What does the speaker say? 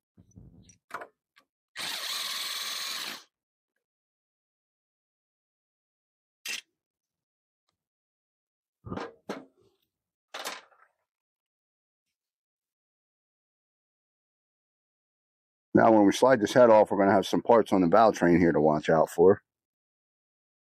Now when we slide this head off, we're going to have some parts on the valve train here to watch out for.